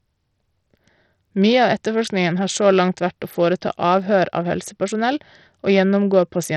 Mye av etterforskningen har så langt vært å foreta avhør av helsepersonell og gjennomgå